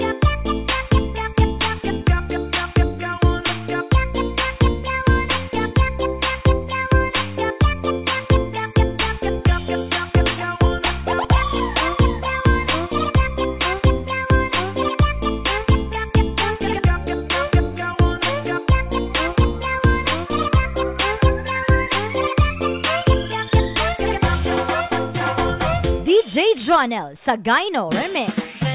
Jonel Sagayno Remix.